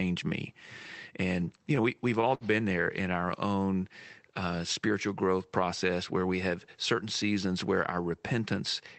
change me. And, you know, we, we've all been there in our own uh, spiritual growth process where we have certain seasons where our repentance